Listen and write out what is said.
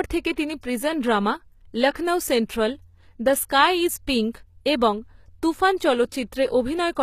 থেকে তিনি prison drama ‘Lucknow central’, ‘the sky is pink’ এবং ‘তুফান’ চলচ্চিত্রে অভিনয়